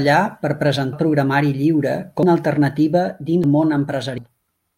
per presentar el programari lliure una alternativa dins el món empresarial.